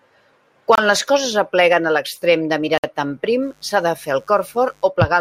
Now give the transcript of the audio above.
Quan les coses apleguen a l'extrem de mirar tan prim, s'ha de fer el cor fort o plegar